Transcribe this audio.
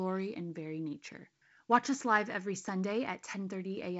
glory and very nature. Watch us live every Sunday at 10:30 a.m.